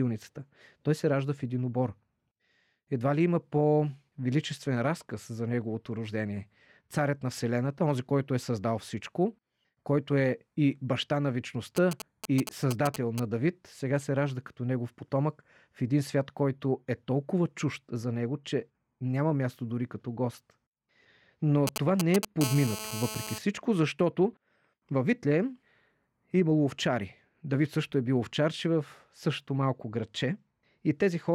гостилницата. Той се ражда в един обор. Едва ли има по-величествен разказ за неговото рождение. Царят на Вселената, онзи, който е създал всичко, който е и баща на вечността, и създател на Давид, сега се ражда като негов потомък в един свят, който е толкова чужд за него, че няма място дори като гост. Но това не е подминато, въпреки всичко, защото във Витлеем е имало овчари, Давид също е бил овчарче в същото малко градче. И тези